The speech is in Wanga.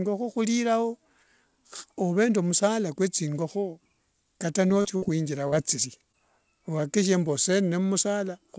hulilao ove nende musala kwathingokho kata nothia huingokho wathiri, wakishie mbu oserene mmusala